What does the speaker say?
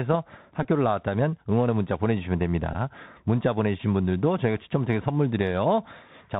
학교를 나왔다면 응원의 문자 보내주시면 됩니다. 문자 보내주신 분들도 저희가 추첨 통해 선물 드려요. 자,